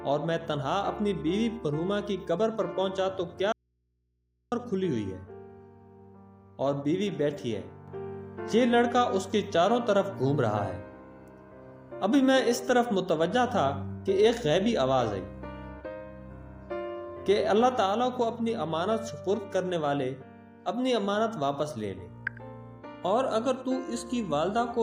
और मैं तनहा अपनी बीवी परूमा की कब्र पर पहुंचा तो क्या कब्र खुली हुई है और बीवी बैठी है ये लड़का उसके चारों तरफ घूम रहा है अभी मैं इस तरफ मुतवजा था कि एक गैबी आवाज़ आई कि अल्लाह ताला को अपनी अमानत सुपुर्द करने वाले अपनी अमानत वापस ले ले और अगर तू इसकी वालदा को